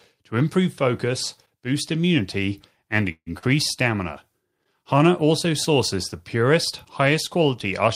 to improve focus, boost immunity, and increase stamina. Hanah also sources the purest, highest quality